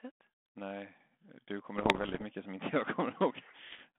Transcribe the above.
Nej, du kommer ihåg väldigt mycket som inte jag kommer ihåg.